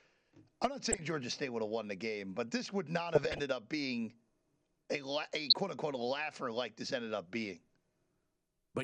I'm not saying Georgia State would have won the game, but this would not have ended up being a, a quote unquote laugher like this ended up being. But